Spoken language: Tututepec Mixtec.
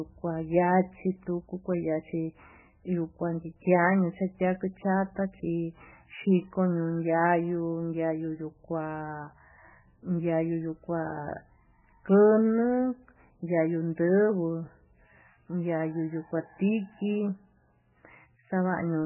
kua ya'á chi nduku kua yachí yuu kua chintianu yukua kuachiá yatachi xhiko ñuu yayuu, yayuu yuu kua yayuu yuu kua kunu yayuu nduguó yayuu yuu kua tichí xavañu